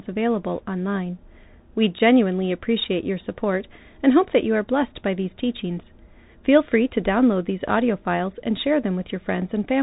available online. We genuinely appreciate your support and hope that you are blessed by these teachings. Feel free to download these audio files and share them with your friends and